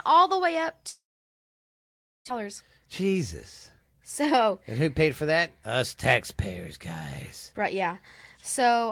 all the way up to million. Jesus. So. And who paid for that? Us taxpayers, guys. Right, yeah. So